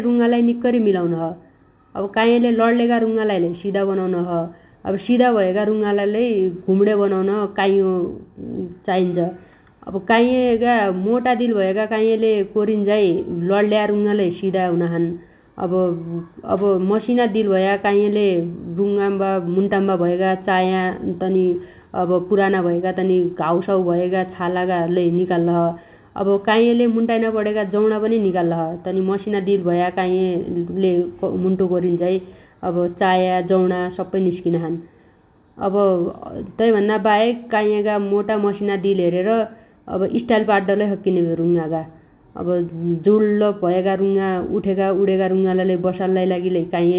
रुङ्गालाइ निक्कैरी मिलाउनोछ । अब काइयाले लण्लेगा रुङ्गालाइ लै सिधा बनाउनोछ । अब सिधा भयगा रुङ्गालाइ लै घुम्ण्या बनाउन काइयो चाइन्छ । अब काइयगा मोटा दिल भएगा काइयाले कोरिन्झाइ लण्ल्या रुङ्गा लै सिधा हुनाछन् । अब मसिना दिल भया काइयले रुङ्गाम्बा मुन्टाम्बा भएगा चाया तनि पुराना भएगा तनी घाउसाउ भएगा छालागा लै निकाल्ल छ । अब काइयले मुन्टाइना पणेगा जौणा पनि निकाल्ल छ । तनी मसिना दिल भया काइयले क_मुन्टो कोरिन्झाइ अब चाया जौणा सप्पै निस्किनाछन् । अब तैभन्नाबाहेक काइयगा मोटा मसिना दिल हेरेर अब स्टाइल पाड्डलै सक्किने भ्यो रुङ्गागा । अब जुण्ल भएगा उणेगा उठेगा रुङ्गालाइ बसाल्लाइ लागिलै काइयले